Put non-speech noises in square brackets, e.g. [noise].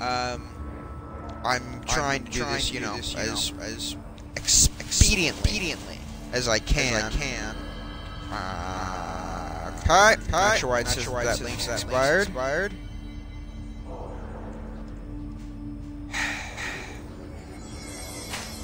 Um, I'm trying to do this, you know, as expediently as I can. Uh, Alright, not sure why it says that, that link's expired. [sighs]